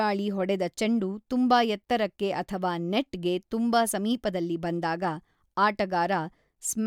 ಎದುರಾಳಿ ಹೊಡೆದ ಚೆಂಡು ತುಂಬಾ ಎತ್ತರಕ್ಕೆ ಅಥವಾ ನೆಟ್‌ಗೆ ತುಂಬಾ ಸಮೀಪದಲ್ಲಿ ಬಂದಾಗ ಆಟಗಾರ